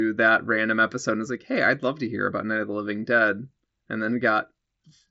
that random episode and was like, "Hey, I'd love to hear about Night of the Living Dead," and then got